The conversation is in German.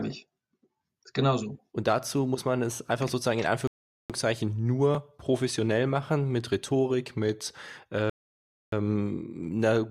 ich. Genau so. Und dazu muss man es einfach sozusagen in Anführungszeichen nur professionell machen, mit Rhetorik, mit ähm, einer